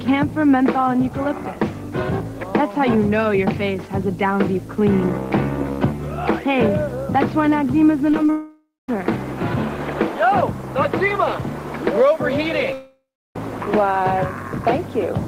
camphor, menthol, and eucalyptus. That's how you know your face has a down deep clean. Hey, that's why is the number cleanser. Yo, Noxzema! We're overheating. Why, thank you.